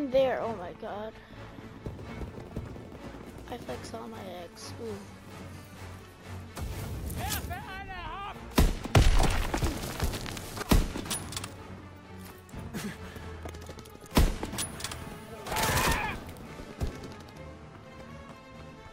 there. Oh my god. I flex all my eggs. Ooh.